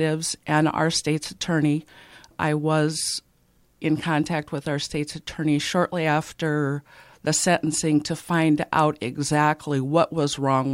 and our state's attorney. I was in contact with our state's attorney shortly after the sentencing to find out exactly what was wrong